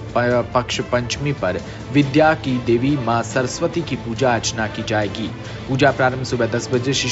पक्ष पंचमी पर विद्या की देवी मां सरस्वती की पूजा अर्चना की जाएगी पूजा प्रारंभ सुबह दस बजे से